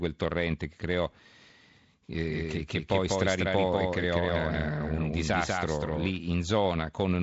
quel torrente che creò eh, che, che, poi straripò e creò eh, un disastro lì in zona con